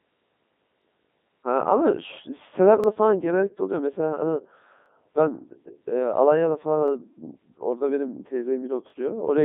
Ha, ama şu sitelerde falan genellikle oluyor. Mesela hani ben e, Alanya'da falan Orada benim teyzemgil oturuyor. Oraya